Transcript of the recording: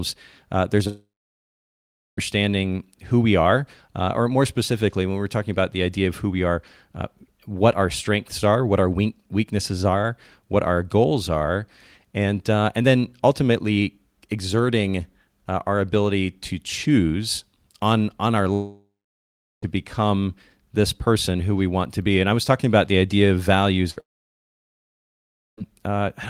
uh, there's understanding who we are, uh, or more specifically, when we're talking about the idea of who we are, uh, what our strengths are, what our weaknesses are, what our goals are, and uh, and then ultimately exerting uh, our ability to choose on on our to become this person who we want to be. And I was talking about the idea of values Uh,